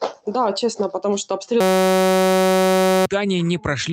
Да, честно, потому что обстрелы испытания не прошли